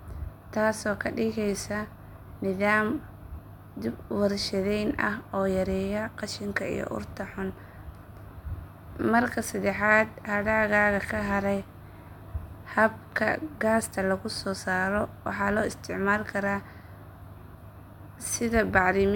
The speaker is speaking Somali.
tasi oo kadigeysa nidam wadashireyn oo yaryar qashinka iyoh urta xun, marka sedaxad adadadha kaharo habta gaaska lagu sosaro waxa loo istacmali kara sidhaa bacriminta